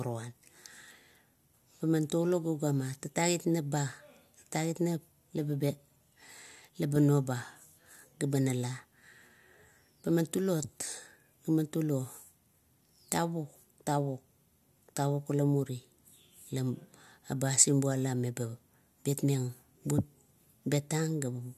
toruan, gama toulo ga ugama, tatagit nap ba, tatagit nap la ba noba gaba nala, pa man tulot, la man tulo, tavuk, tavuk, tavuk ila muri meba asinbula, meba betmeng, betmeng ga